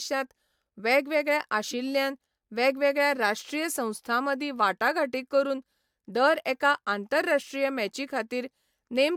देशांत वेगवेगळे आशिल्ल्यान वेगवेगळ्या राश्ट्रीय संस्थांमदीं वाटाघाटी करून दर एका आंतरराश्ट्रीय मॅचीखातीर नेमके